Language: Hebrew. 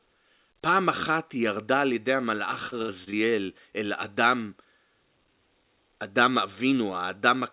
פעם אחת היא ירדה על ידי המלאך רזיאל אל אדם, אדם אבינו, האדם